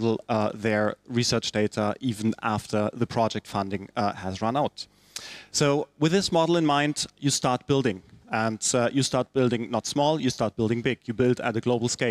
uh, their research data even after the project funding uh, has run out. So with this model in mind, you start building. And uh, you start building not small, you start building big. You build at a global scale.